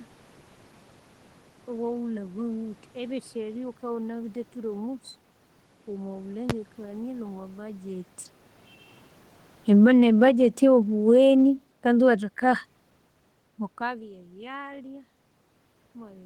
iwabulha amaghutha. Ebyosi ebyu wukawunabitheire omukyi omwabulengekania nomwabudget. Neryu ibwa nebudget yobugheni kyikanza watheka, mukabya ebyalya, imwabya